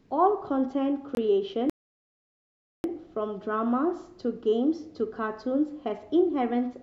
all content creation from dramas to games to cartoons has inherent